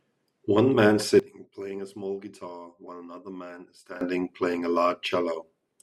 one man sitting playing a small guitar while another man is standing playing a large chello